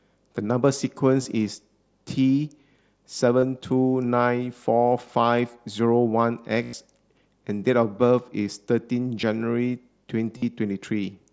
the number sequence is T seven two nine four five zero one X and date of birth is thirteen January twenty twenty three